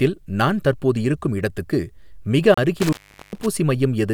நான் தற்போது இருக்கும் இடத்துக்கு மிக அருகிலுள்ள தடுப்பூசி மையம் எது?